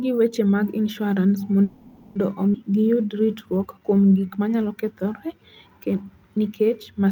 gi weche mag insuarans mondo omi giyud ritruok kuom gik ma nyalo kethore nikech